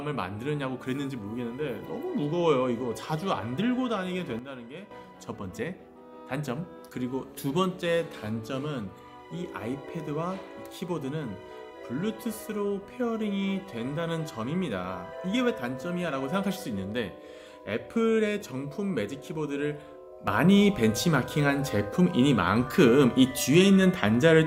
만들었냐고 그랬는지 모르겠는데 너무 무거워요 이거 자주 안 들고 다니게 된다는 게 첫 번째 단점 그리고 두 번째 단점은 이 아이패드와 이 키보드는 블루투스로 페어링이 된다는 점입니다 이게 왜 단점이야 라고 생각하실 수 있는데 애플의 정품 매직 키보드를 많이 벤치마킹한 제품이니만큼 이 뒤에 있는 단자를